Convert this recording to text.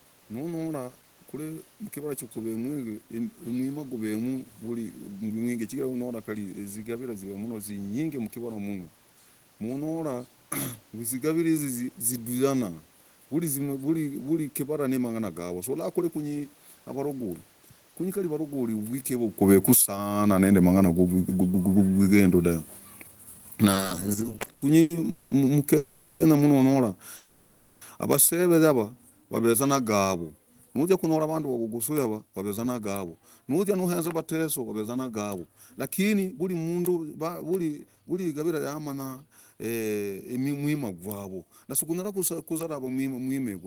numwima kure mkivara cha kovemu yere umwima. jivemu kari umwinge chigira kari nonyora izigavira zeve muno izinyinge mkivara mno. Monyora izigavira izi ziduyana. vuri ikavara namangana gavo. Sola kunye avarogori. kunye kari avarogori kunye avarogori uvwiko yevu koveku sana. Na mkenya mno onyora avaseve yava vaveza na gavo. nuzia konyora avandu vavugusu yava vaveza na gavo, nuzia nohenga avateso vaveza nagavo. Lakini vuri igavira yamanya umwima gwavo sikunyara kuzarava umwima yigu